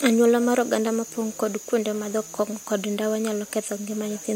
Aluora mar oganda mopong' kod kuonde madho kong'o kod ndawa nyalo ketho ngima nyithindo